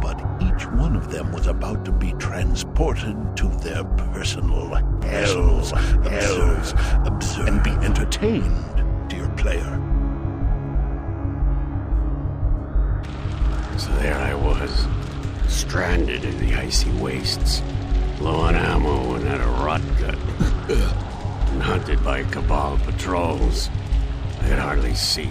but each one of them was about to be transported to their personal hells, observe, and be entertained, dear player. So there I was, stranded in the icy wastes, low on ammo and at a rot gut, and hunted by Cabal patrols. I could hardly see